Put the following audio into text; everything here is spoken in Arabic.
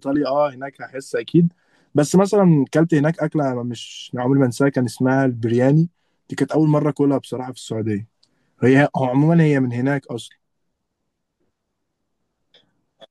ايطاليا اه هناك هحس اكيد بس مثلا كلت هناك اكله أنا مش عمري ما انساها كان اسمها البرياني دي كانت اول مره اكلها بصراحه في السعوديه هي هو عموما هي من هناك اصلا